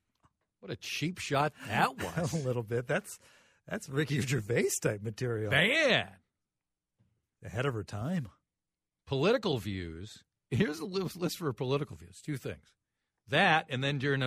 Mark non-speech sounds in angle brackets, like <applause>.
what a cheap shot that <laughs> was. a little bit. That's that's Ricky Gervais type material. Man. Ahead of her time. Political views. Here's a list for political views. Two things. That, and then during